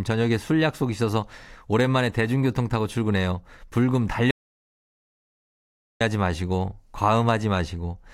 저녁에 술 약속 있어서 오랜만에 대중교통 타고 출근해요. 붉은 달려보렵니다. 무리하지 마시고, 과음하지 마시고,